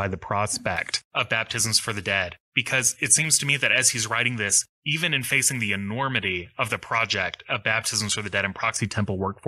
by the prospect of baptisms for the dead because it seems to me that as he's writing this, even in facing the enormity of the project of baptisms for the dead and proxy temple work